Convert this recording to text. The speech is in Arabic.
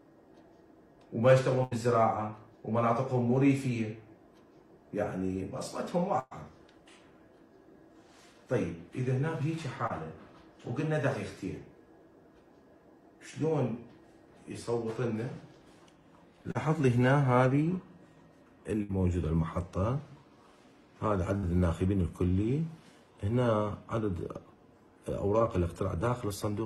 وما يشتغلون بالزراعه ومناطقهم مريفيه يعني بصمتهم واضحه طيب اذا هنا بهيك حاله وقلنا دقيقتين شلون يصوت لنا لاحظ لي هنا هذه اللي موجوده المحطه هذا عدد الناخبين الكلي هنا عدد اوراق الاقتراع داخل الصندوق